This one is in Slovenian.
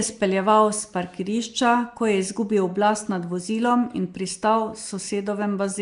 speljeval s parkirišča, ko je izgubil oblast nad vozilom in pristal v sosedovem